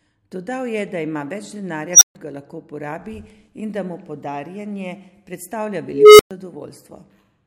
Dodal je, da ima več denarja, ga lahko porabi, in da mu podarjanje predstavlja zadovoljstvo.